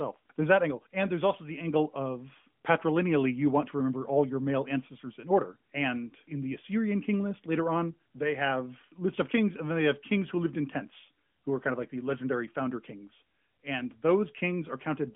himself. There's that angle. And there's also the angle of patrilineally, you want to remember all your male ancestors in order. And in the Assyrian king list later on, they have list of kings, and then they have kings who lived in tents, who are kind of like the legendary founder kings. And those kings are counted